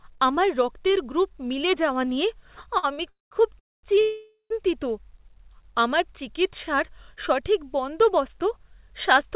আমার রক্তের গ্রুপ মিলে যাওয়া নিয়ে আমি খুব চিন্তিত। আমার চিকিৎসার সঠিক বন্দোবস্ত